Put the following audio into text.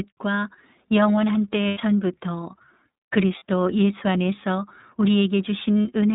뜻과 영원한 때 전부터 그리스도 예수 안에서 우리에게 주신